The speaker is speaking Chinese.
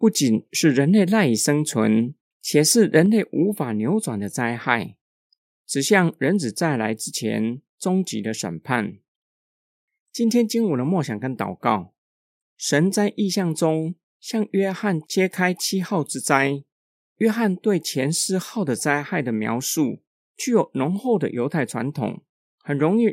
不仅是人类赖以生存，且是人类无法扭转的灾害，指向人子再来之前终极的审判。今天经文的默想跟祷告，神在意象中向约翰揭开七号之灾。约翰对前四号的灾害的描述，具有浓厚的犹太传统，很容易